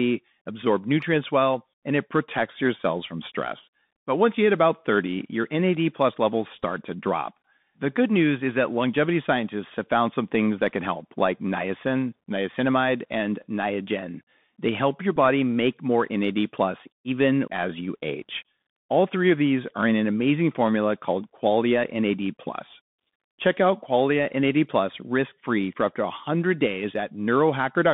absorb nutrients well, and it protects your cells from stress. But once you hit about 30, your NAD plus levels start to drop. The good news is that longevity scientists have found some things that can help, like niacin, niacinamide, and niagen. They help your body make more NAD plus even as you age. All three of these are in an amazing formula called Qualia NAD plus. Check out Qualia NAD Plus risk-free for up to 100 days at neurohacker.com